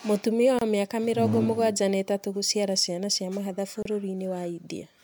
Mũtumia wa mĩaka mĩrongo mũgwanja na itatũ gũciara ciana cia mahatha bũrũri-inĩ wa India